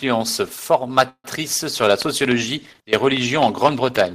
influence formatrice sur la sociologie des religions en Grande-Bretagne.